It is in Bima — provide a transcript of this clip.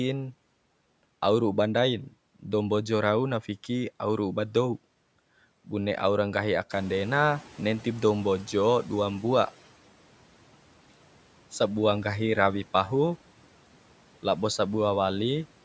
au ru ba ndain dao mbojo rau na fiki au ru ba dou bune au ra nggahi akande na nentib dou mbojo dua mbua sabua nggahi rawi pahu labo sabua wali